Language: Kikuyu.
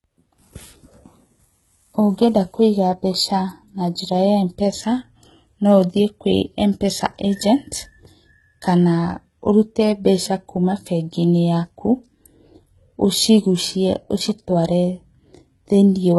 Ũngĩenda kũiga mbeca na njĩra ya Mpesa, no ũthiĩ kwĩ Mpesa Agenti kana ũrute mbeca kuma bengi-inĩ yaku ũcigucie ũcitware thĩinĩ